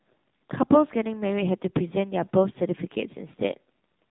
couples getting married had to present their birth certificates instead